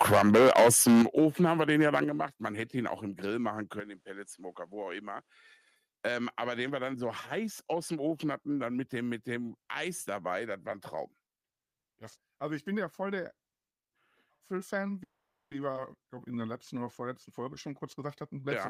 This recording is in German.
aus dem Ofen haben wir den ja dann gemacht. Man hätte ihn auch im Grill machen können, im Pelletsmoker, wo auch immer. Ähm, aber den wir dann so heiß aus dem Ofen hatten, dann mit dem, mit dem Eis dabei, das war ein Traum. Ja, also ich bin ja voll der Apfelfan, wie wir ja glaub, in der letzten oder vorletzten Folge schon kurz gesagt hatten, letzte